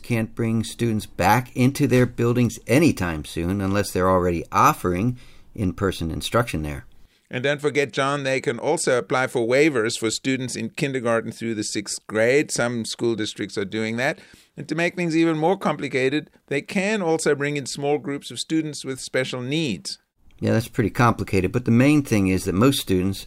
can't bring students back into their buildings anytime soon unless they're already offering in person instruction there. And don't forget, John, they can also apply for waivers for students in kindergarten through the sixth grade. Some school districts are doing that. And to make things even more complicated, they can also bring in small groups of students with special needs. Yeah, that's pretty complicated. But the main thing is that most students